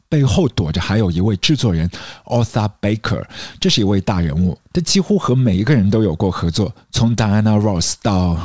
背后躲着还有一位制作人 Arthur Baker，这是一位大人物，他几乎和每一个人都有过合作，从 Diana Ross 到